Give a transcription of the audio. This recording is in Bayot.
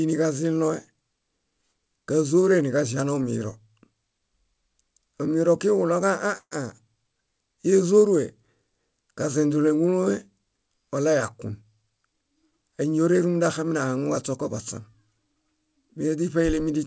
niġazĩlõe. Kázorue niġaĵia nomiro. Omiro okinuġuɭoġa ããã ézorue, kazenźule wala yakun. Áñiorerumunda axamunahaŋuġaśoko baśam. Míaźiṗailemedin